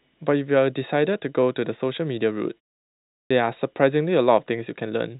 but if you decided to go the social media route there are surprisingly A lot of things you can learn